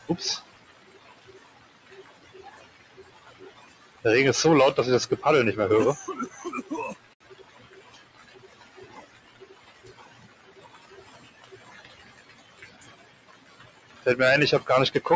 Ups. Der Regen ist so laut, dass ich das Gepaddel nicht mehr höre. Fällt mir ein, ich habe gar nicht geguckt,